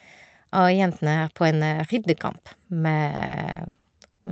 Og jentene er på en ridecamp med